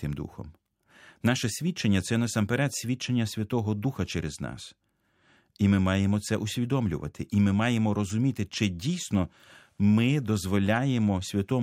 Духом. Наше свідчення це насамперед свідчення Святого Духа через нас. І ми маємо це усвідомлювати, і ми маємо розуміти, чи дійсно ми дозволяємо Святому